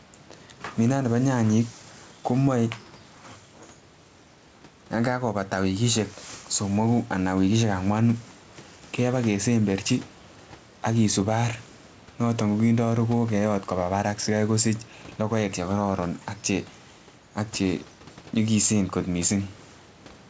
minani bo nyanyik komoe yan kakobata wikisiek somoku anan wikisiek angwanu keba kesemberchi ak kisubar noton kindoo rogook keyot koba barak sikai kosich logoek chekororon ak che ak chenyigisen kot missing